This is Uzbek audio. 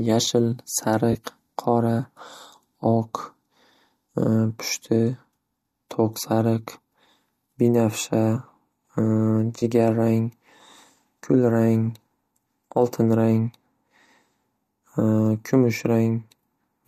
yashil, sariq, qora, oq, pushti, to'q sariq, binafsha, jigarrang, kulrang, oltin rang, kumush rang,